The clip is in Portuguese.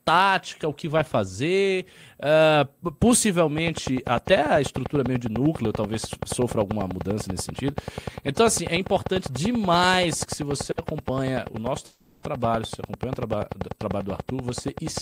tática, o que vai fazer. Uh, possivelmente, até a estrutura meio de núcleo talvez sofra alguma mudança nesse sentido. Então, assim, é importante demais que se você acompanha o nosso trabalho, se você acompanha o traba trabalho do Arthur, você esteja